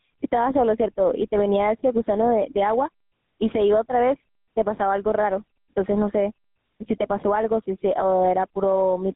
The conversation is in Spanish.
si estabas solo, ¿cierto? Y te venía ese gusano de, de agua y se iba otra vez, te pasaba algo raro. Entonces, no sé si te pasó algo, si se, o era puro mito,